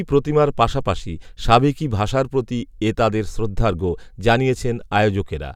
প্রতিমার পাশাপাশি সাবেকি ভাষার প্রতি এ তাঁদের শ্রদ্ধার্ঘ, জানিয়েছেন আয়োজকেরা